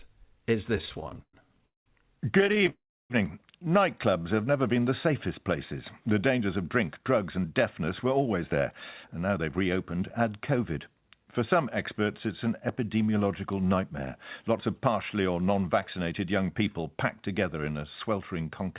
is this one. Good evening. Nightclubs have never been the safest places. The dangers of drink, drugs, and deafness were always there, and now they've reopened, add COVID. For some experts, it's an epidemiological nightmare. Lots of partially or non vaccinated young people packed together in a sweltering